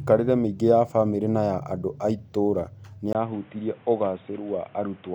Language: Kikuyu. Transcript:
Mĩikarĩre mĩingĩ ya famĩrĩ na ya andũ a itũũra nĩ yahutirie ũgaacĩru wa arutwo